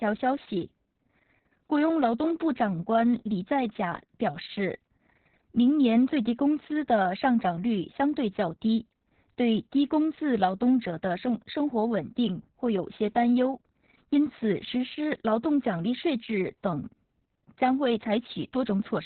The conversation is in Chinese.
条消息，雇佣劳动部长官李在甲表示，明年最低工资的上涨率相对较低，对低工资劳动者的生生活稳定会有些担忧，因此实施劳动奖励税制等将会采取多种措